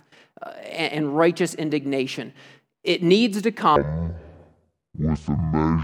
uh, and righteous indignation. It needs to come with a measure